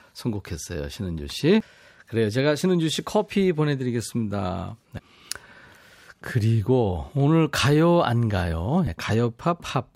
선곡했어요. 신은주 씨. 그래요. 제가 신은주 씨 커피 보내드리겠습니다. 그리고 오늘 가요 안 가요 예, 가요파 파파